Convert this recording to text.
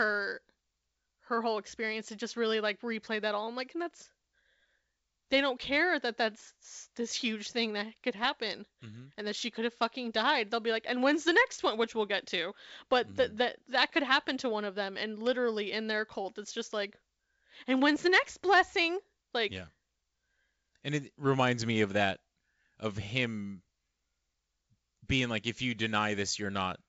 her her whole experience to just really like replay that all. I'm like, and that's they don't care that that's this huge thing that could happen mm-hmm. and that she could have fucking died they'll be like and when's the next one which we'll get to but mm-hmm. that that that could happen to one of them and literally in their cult it's just like and when's the next blessing like yeah and it reminds me of that of him being like if you deny this you're not